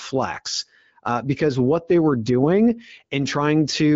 flex. Uh, because what they were doing in trying